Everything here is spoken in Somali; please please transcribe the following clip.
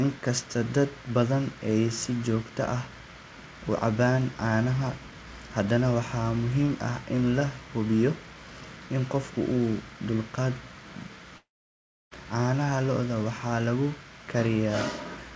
Inkastoo dad badan ay si joogto ah u cabaan caanaha, haddana waxaa muhiim ah in la hubiyo in qofku u dulqaadan Caanaha lo’da waxaa lagu kariyaa